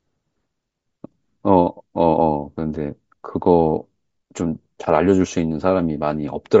어, 어, 어. 그런데 그거 좀 잘 알려줄 수 있는 사람이 많이 없더라고,